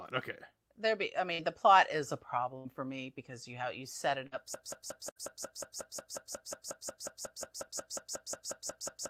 Okay there be i mean the plot is a problem for me because you have you set it up